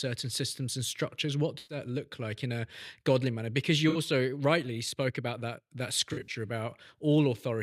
certain systems and structures? What that look like in a godly manner? Because you also rightly spoke about that that scripture about all